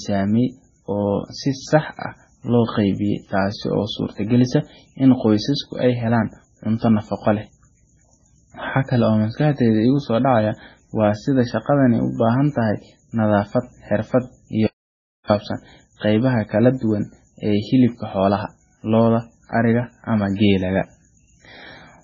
miisaamay, oo si sax ah loo qaybiyey, taasoo suurta gelisa in qoysaska ay helaan cunto nafaqo leh. Waxa kale oo maskaxda igu soo dhacaya waa sida shaqadani u baahan tahay nadaafad, xirfad, iyo saabsan qeybaha kala duwan ee hilibka xoolaha lo’da, ariga, ama geela ga.